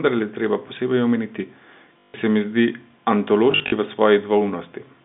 vendarle treba posebej omeniti, se mi zdi antološki v svoji dvoumnosti.